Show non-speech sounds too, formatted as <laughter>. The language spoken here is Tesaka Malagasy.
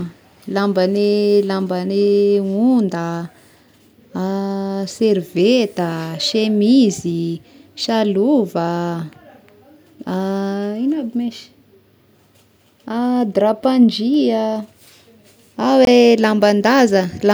lambagne lambagne onda, <hesitation> serveta, semizy, salova ah, <hesitation> igno aby moa izy s, <hesitation> dra-pandria, ao e lamban-daza,